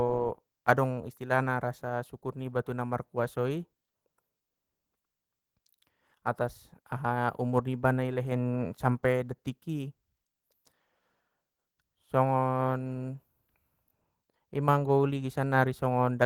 adong istilahna rasa syukur niba tu na markuasoi atas aha umur niba na i lehen sampai detik i, songon i ma angkon u lingin sannari